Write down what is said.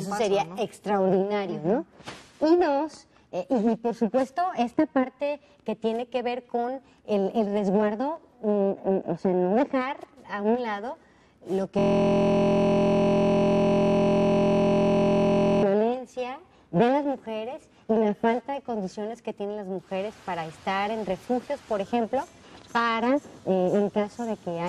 eso sería extraordinario, ¿no? Y dos, eh, y, por supuesto, esta parte que tiene que ver con el, resguardo, mm, mm, o sea, no dejar a un lado lo que violencia de las mujeres y la falta de condiciones que tienen las mujeres para estar en refugios, por ejemplo, para eh, en caso de que